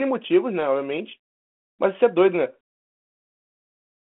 motivos, né? Obviamente. Mas isso é doido, né? Você acha que tem chance ainda do